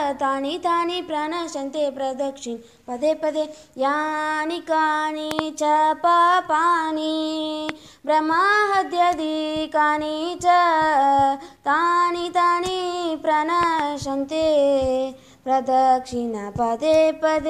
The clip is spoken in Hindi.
तानि तानि प्राणशन्ते प्रदक्षिण पदे पदे यानि कानि च पपानि प्रमाहद्यदि का च तानि तानि प्रदक्षिणपदे पदे